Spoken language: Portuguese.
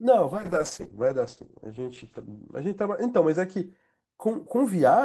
não, vai dar sim, vai dar sim. A gente, tra- a gente trabalha. Então, mas é que com, com viagem